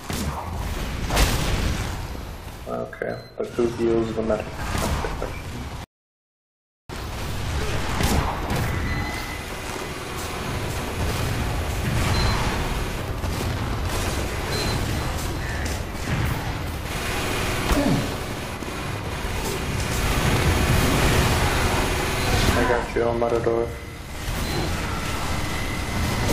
Okay, but who deals the medic. I got you, El oh, Matador.